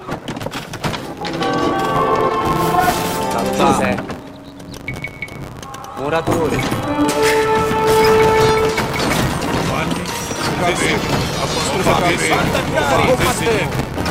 Combattevo!